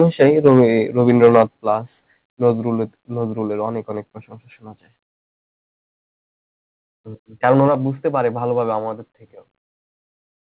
হরহামেশাই রবি- রবীন্দ্রনাথ প্লাস নজরুল নজরুলের অনেক অনেক প্রশংসা শোনা যায় হুম, কারণ ওরা বুঝতে পারে ভালোভাবে আমাদের থেকেও